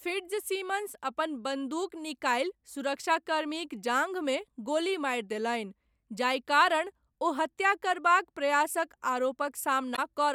Fitzsimmons अपन बंदूक निकालि सुरक्षाकर्मीक जांघमे गोली मारि देलनि, जाहि कारण ओ हत्या करबाक प्रयासक आरोपक सामना कऽ